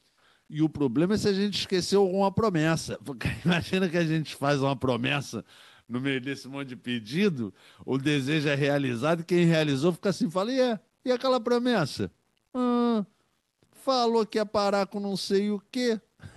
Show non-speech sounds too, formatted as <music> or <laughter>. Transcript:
E o problema é se a gente esqueceu alguma promessa. Porque <laughs> imagina que a gente faz uma promessa no meio desse monte de pedido, o desejo é realizado, e quem realizou fica assim, fala, e, é, e aquela promessa? Hum, falou que ia parar com não sei o quê,